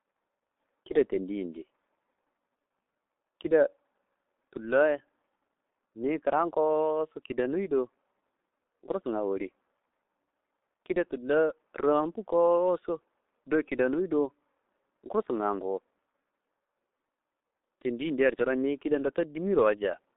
Kida tendi yindi kida tulla niyi kiram koosu niyi kidanuyi do kursunga woli, kida tulla rambu kosu do kidanuyi do gursunga nguwu tendi yindi adi coron niyi kida nduto dimiro walcia